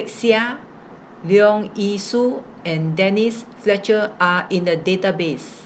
Seah Leong Yee Soo and Denise Fletcher Are in The Database